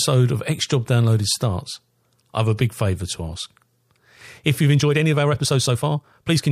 episode of X Job Downloaded starts, I have a big favour to ask. If you've enjoyed any of our episodes so far, please can you